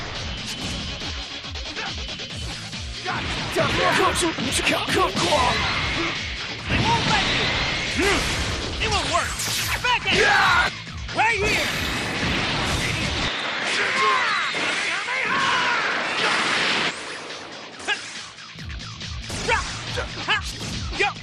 Stop I won't let you! It won't work! Back at you! Right here!